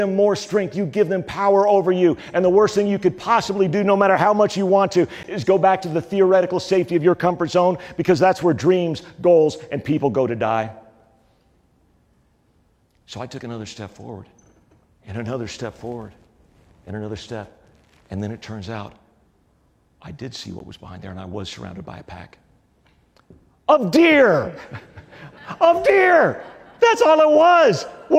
them more strength. You give them power over you. And the worst thing you could possibly do, no matter how much you want to, is go back to the theoretical safety of your comfort zone because that's where dreams, goals, and people go to die. So I took another step forward and another step forward and another step. And then it turns out I did see what was behind there and I was surrounded by a pack of deer. of deer. That's all it was. What